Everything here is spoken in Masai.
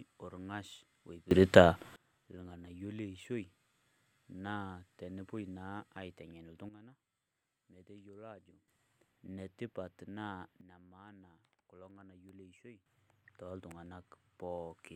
olng'ash oipirta ilng'anayio leishoi naa tenepuoi naa aiteng'en iltung'anak meteyiolo ajo netipat naa nemaana kulo ng'anayio leishoi tooltung'anak pooki.